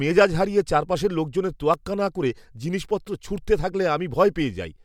মেজাজ হারিয়ে চারপাশের লোকজনের তোয়াক্কা না করে জিনিসপত্র ছুঁড়তে থাকলে আমি ভয় পেয়ে যাই।